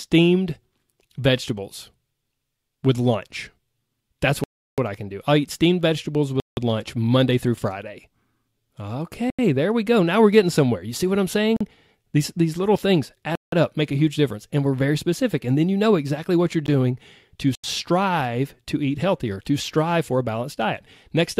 steamed vegetables with lunch. That's what I can do. I'll eat steamed vegetables with lunch Monday through Friday. Okay, there we go. Now we're getting somewhere. You see what I'm saying? These these little things add up, make a huge difference, and we're very specific. And then you know exactly what you're doing to strive to eat healthier, to strive for a balanced diet. Next